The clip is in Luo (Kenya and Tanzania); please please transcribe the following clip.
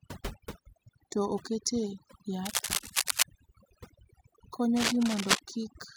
to okete yath, konyogi mondo kik